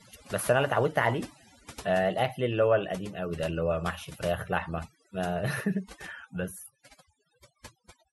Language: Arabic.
بس انا اللي اتعودت عليه آه الاكل اللي هو القديم قوي ده اللي هو محشي فراخ لحمه ما... بس